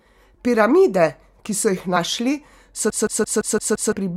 Piramide, ki so jih našli, so